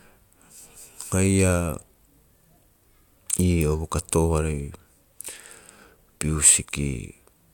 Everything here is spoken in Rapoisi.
Haia ii'oo bokato'ooarei miusiki,